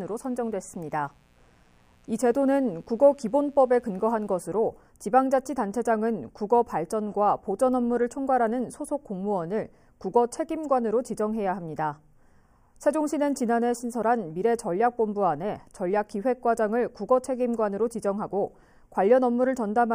선정됐습니다. 이 제도는 국어기본법에 근거한 것으로 지방자치단체장은 국어 발전과 보전 업무를 총괄하는 소속 공무원을 국어 책임관으로 지정해야 합니다. 세종시는 지난해 신설한 미래전략본부 안에 전략기획과장을 국어 책임관으로 지정하고 관련 업무를 전담하는